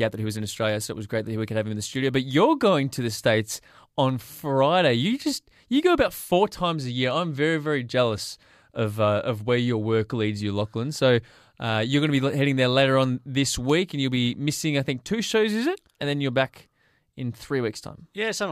gap that he was in Australia. So it was great that we could have him in the studio. But you're going to the States on Friday. You just, you go about four times a year. I'm very, very jealous of, uh, of where your work leads you, Lachlan. So uh, you're going to be heading there later on this week and you'll be missing, I think, two shows, is it? And then you're back in three weeks' time. Yeah, something